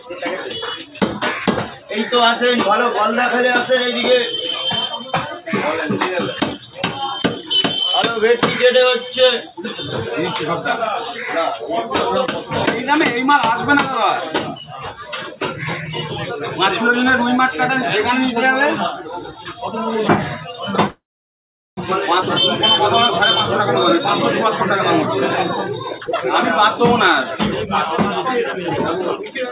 এই তো আসেন ভালো বল দেখালে আসেন এইদিকে হচ্ছে এই আসবে না দাদা রুই মাছ যাবে পাঁচশো পাঁচশো টাকা পাঁচশো টাকা আমি পাতো দেবো না